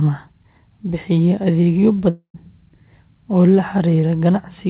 bixiya adeegyo badan oo la xiriira ganacsiga